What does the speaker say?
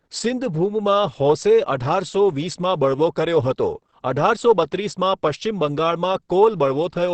સિંઘભૂમમાં હોસે અઢારસો વીસમાં બળવો કર્યો હતો, અઢારસો બત્રીસમાં પશ્ચિમ બંગાળમાં કોલ બળવો થયો